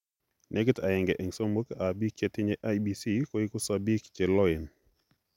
Nekit aeng'e eng' somok ab biik chetinye IBC koiko sobiik cheloeen